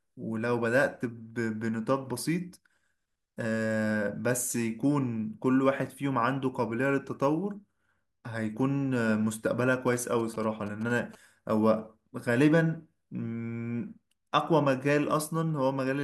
ولو بدأت ب... بنطاق بسيط آه، بس يكون كل واحد فيهم عنده قابلية للتطور هيكون مستقبلها كويس أوي صراحة لأن أنا هو غالبا مم، أقوى مجال أصلا هو مجال